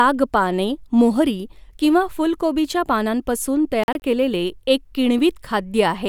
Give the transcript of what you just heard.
साग पाने मोहरी किंवा फूलकोबीच्या पानांपासून तयार केलेले एक किण्वित खाद्य आहे.